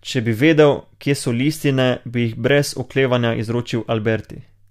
Če bi vedel, kje so listine, bi jih brez oklevanja izročil Alberti.